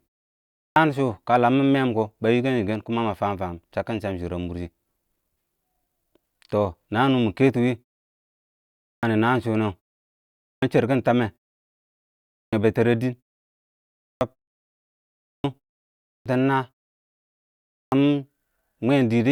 dɪ dəən shʊ kə ləm mɪ mɛɛn kɔ bə yɪkɛn-yɪkɛn, mə fəm-fəm chəkkɪn shəmshɪr ə mʊrshɪ, tɔɔ nəən wɪnɪ mɪ kɛtɪwɪ ɪɪng wɪɪ wənɪ nəən shʊwɛ, wən shərkɪn təmɛ, mɪ bɛtɛrɛ dɪɪn, kʊnʊng, ləmtɪn nəəə, ləm mwɛ dɪ dɪ